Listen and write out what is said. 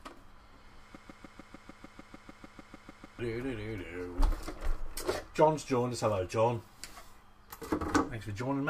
John's joined us. Hello, John. Thanks for joining,